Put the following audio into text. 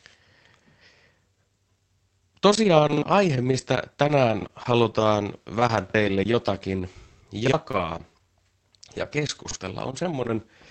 Tosiaan aihe, mistä tänään halutaan vähän teille jotakin jakaa ja keskustella, on semmoinen